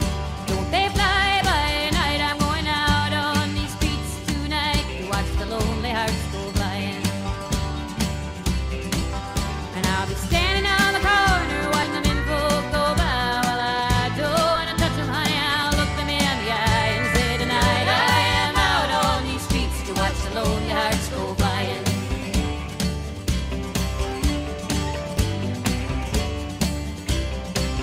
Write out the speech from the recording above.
known how to go